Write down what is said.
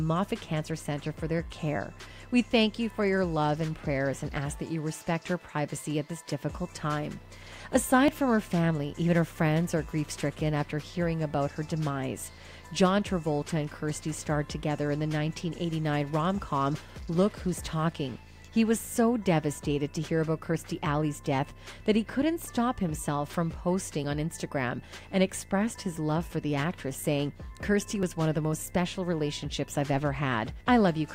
Moffitt Cancer Center for their care. We thank you for your love and prayers and ask that you respect her privacy at this difficult time. Aside from her family, even her friends are grief stricken after hearing about her demise. John Travolta and Kirstie starred together in the 1989 rom com Look Who's Talking. He was so devastated to hear about Kirstie Alley's death that he couldn't stop himself from posting on Instagram and expressed his love for the actress, saying, Kirstie was one of the most special relationships I've ever had. I love you,